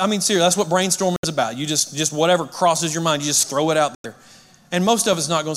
I mean, seriously, that's what brainstorming's about. You just, just whatever crosses your mind, you just throw it out there. And most of it's not going